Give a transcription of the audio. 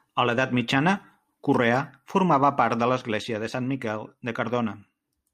A l'edat mitjana Correà formava part de l'església de Sant Miquel de Cardona.